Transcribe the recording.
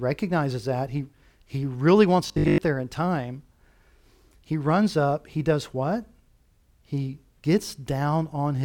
recognizes that. He, he really wants to get there in time. He runs up. He does what? He gets down on